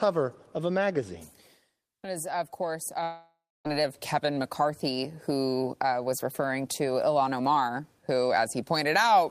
cover of a magazine. It is, of course, uh, Representative Kevin McCarthy, who uh, was referring to Ilhan Omar, who, as he pointed out,